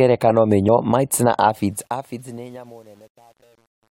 ngerekano mĩnyoo, mites na alphids, alphids nĩ nyamũ nene ta therũ, njogu,